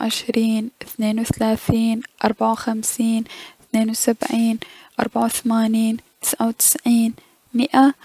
عشرين ثنين و ثلاثين خمسين ثنين و سبعين اربعةو ثمانين تسعة و تسعين مئة